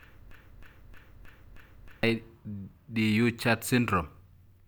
du chat syndrome?